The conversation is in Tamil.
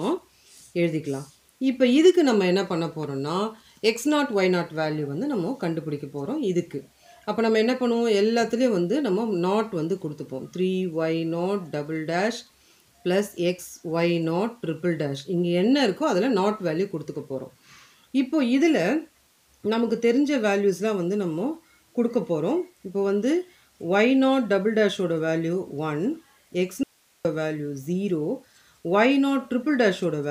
எழுதிக்கலாம் இப்போ இதுக்கு நம்ம என்ன பண்ண போகிறோம்னா X not Y not value வந்து நம்ம கண்டுபிடிக்க போகிறோம் இதுக்கு அப்போ நம்ம என்ன பண்ணுவோம் எல்லாத்துலேயும் வந்து நம்ம நாட் வந்து கொடுத்துப்போம் three Y not double dash plus X Y not triple dash இங்கே என்ன இருக்கோ அதில் நாட் வேல்யூ கொடுத்துக்க போகிறோம் இப்போ இதில் நமக்கு தெரிஞ்ச வேல்யூஸ்லாம் வந்து நம்ம கொடுக்க போகிறோம் இப்போ வந்து ஒய் நாட் டபுள் டேஷோட value one X value zero Y not triple டேஷோட